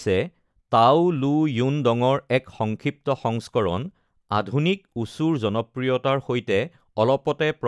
হৈছে তাও লু য়ুন ডঙৰ এক সংক্ষিপ্ত সংস্কৰণ, আধুনিক ৱুচুৰ জনপ্ৰিয়তাৰ সৈতে অলপতে